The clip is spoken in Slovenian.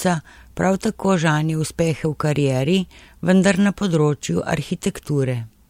prav tako žanje uspehe v karieri, vendar na področju arhitekture.